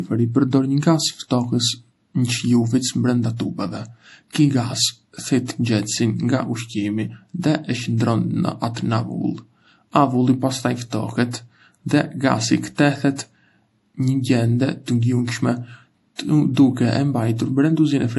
përdor një gaz ftohës që lëviz brënda tubave. Ky gaz thith nxehtësinë nga ushqimi dhe e shndërron atë në avull. Avulli pastaj ftohet dhe gazi kthehet në gjendje të lëngshme, duke e mbajtur brendësinë e